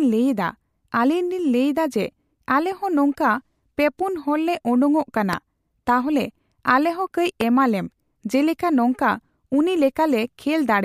ᱞᱟᱹᱭ ᱮᱫᱟ ᱟᱹᱞᱤᱧ ᱞᱤᱧ ᱞᱟᱹᱭ ᱮᱫᱟ ᱡᱮ ᱟᱞᱮ ᱦᱚᱸ ᱱᱚᱝᱠᱟ ᱯᱮᱯᱩᱱ ᱦᱚᱲ ᱞᱮ ᱚᱰᱳᱝᱚᱜ ᱠᱟᱱᱟ ᱛᱟᱦᱞᱮ ᱟᱞᱮ ᱦᱚᱸ ᱠᱳᱡ ᱮᱢᱟᱞᱮᱢ ᱡᱮᱞᱮᱠᱟ ᱱᱚᱝᱠᱟ ᱩᱱᱤ ᱞᱮᱠᱟ ᱞᱮ ᱠᱷᱮᱞ